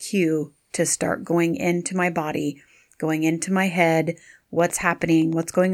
cue to start going into my body, going into my head, what's happening, what's going